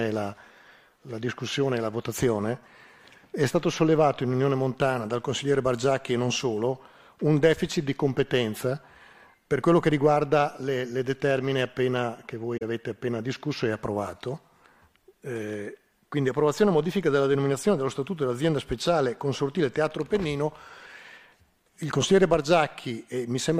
e la, la discussione e la votazione, è stato sollevato in Unione Montana dal consigliere Bargiacchi e non solo un deficit di competenza per quello che riguarda le, le determine appena, che voi avete appena discusso e approvato. Eh, quindi approvazione e modifica della denominazione dello statuto dell'azienda speciale consortile Teatro Pennino, il consigliere Bargiacchi, e mi sembra